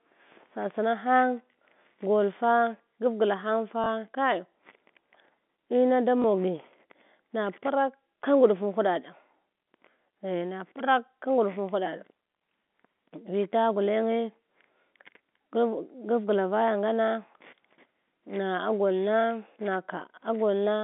sasna hang golfa gafgla hangfa kai ina da mogi na praka nguɗfunhuɗa ɗa eh na praka nguɗuʒunhuɗaɗa vita gole geh gaf gafgla vaya ngama na agolna na ka agol na